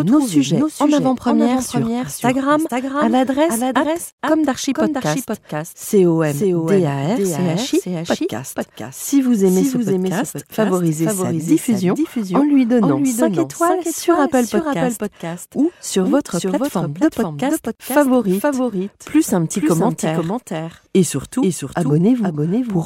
retrouver nos sujets en avant-première sur Instagram à l'adresse at C podcast. Si vous aimez ce podcast, favorisez sa diffusion en lui donnant 5 étoiles sur Apple Podcast ou sur votre plateforme de podcast favorite, plus un petit commentaire. Et surtout, abonnez-vous